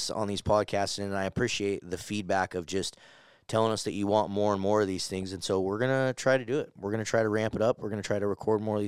us on these podcasts, and I appreciate the feedback of just telling us that you want more and more of these things. And so we're going to try to do it. We're going to try to ramp it up. We're going to try to record more of these